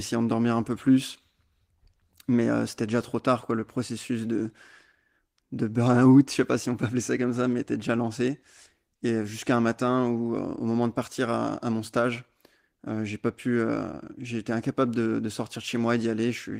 essayant de dormir un peu plus mais euh, c'était déjà trop tard, quoi. Le processus de, de burn-out, je sais pas si on peut appeler ça comme ça, mais était déjà lancé. Et jusqu'à un matin où, euh, au moment de partir à, à mon stage, euh, j'ai pas pu, j'ai été incapable de, de, sortir de chez moi et d'y aller. je